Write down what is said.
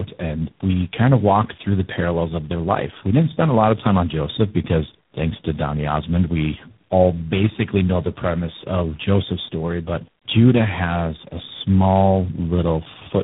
And we kind of walk through the parallels of their life. We didn't spend a lot of time on Joseph because, thanks to Donny Osmond, we all basically know the premise of Joseph's story, but Judah has a small little